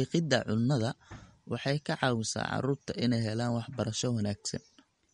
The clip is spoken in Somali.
Ku-deeqidda cunnada waxay ka caawisaa carruurta inay helaan waxbarasho wanaagsan.